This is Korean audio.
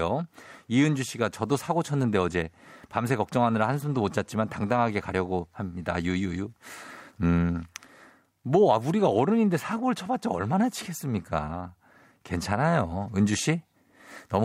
이은주 씨가 저도 사고 쳤는데 어제 밤새 걱정하느라 한숨도 못 잤지만 당당하게 가려고 합니다. 유유유. 음. 뭐 아, 우리가 어른인데 사고를 쳐봤자 얼마나 치겠습니까? 괜찮아요. 은주 씨. 너무